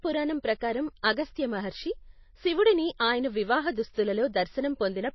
పురాణం ప్రకారం, అగస్త్య మహర్షి, శివుడిని ఆయన వివాహ దుస్తులలో దర్శనం పొందిన